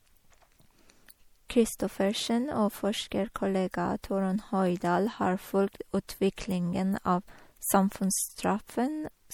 Kristoffersen og forskerkollega Torunn Højdahl har fulgt utviklingen av samfunnsstraffen